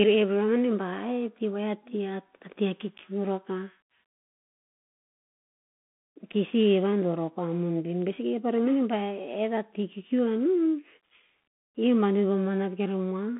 ep rah manih ba i, ti we a ti- a ti a kikiu rakah. Ki sih he vador a kua mon ven be sih ep ramani ba, eh ta ti kikiu a non, ir pa mamat ke moa,